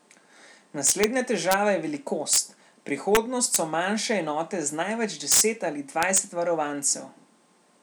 Naslednja težava je velikost, prihodnost so manjše enote z največ deset ali dvajset varovancev.